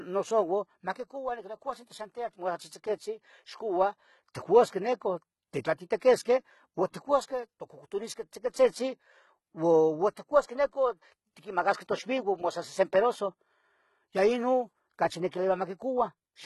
nnosouau, maquicoua, niquilia coua. xantiyah mas tzihtziquitzin ixcoua, ticouasque neco, titlateteqesqueh. uon ticcuasqueh, tocohcotunisqueh tziquitzitzin, uon ticcuasqueh. neco, tiquimacasqueh toxvivan mas san sesen perasoh, ya inun. cachi niquiluia maquicoua,